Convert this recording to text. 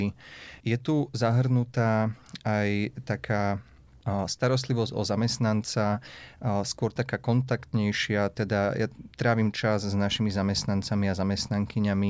Je tu zahrnutá aj taká starostlivosť o zamestnanca, skôr taká kontaktnejšia, teda ja trávim čas s našimi zamestnancami a zamestnankyňami,